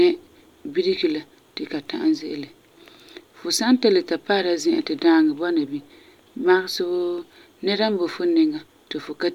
nɛ bireki la ti ka ta'am ze'ele. Fu san ta le paara la zi'an ti daaŋɔ bɔna bini, magesɛ wuu nɛra n boi fu niŋan ti fu ka